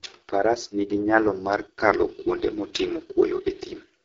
Faras nigi nyalo mar kalo kuonde motimo kwoyo e thim.